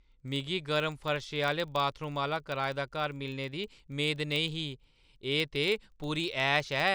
मिगी गरम फर्शै आह्‌ले बाथरूम आह्‌ला कराए दा घर मिलने दी मेद नेईं ही - एह् ते पूरी ऐश ऐ!